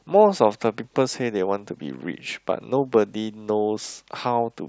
most of the people say they want to be rich but nobody knows how to